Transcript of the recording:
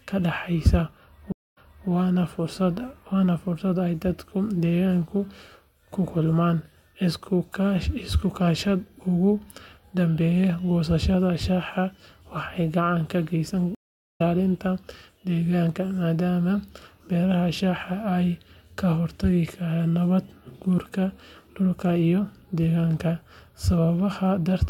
ka dhaxaysa, waana fursad ay dadka deegaanka ku kulmaan, iskuna kaashadaan. Ugu dambayn, goosashada shaaha waxay gacan ka geysataa ilaalinta deegaanka, maadaama beeraha shaaha ay ka hortagaan nabaad guurka dhulka iyo daadadka. Sababahan